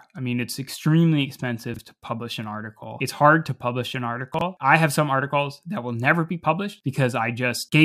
I mean, it's extremely expensive to publish an article, it's hard to publish an article. I have some articles that will never be published because I just gave